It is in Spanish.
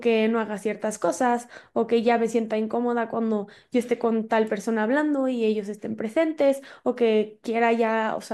que no haga ciertas cosas, o que ya me sienta incómoda cuando yo esté con tal persona hablando y ellos estén presentes, o que quiera ya, o sea,